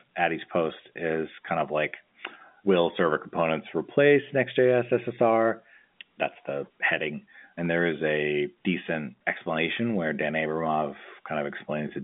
Addy's post is kind of like, will server components replace Next.js SSR? That's the heading. And there is a decent explanation where Dan Abramov kind of explains the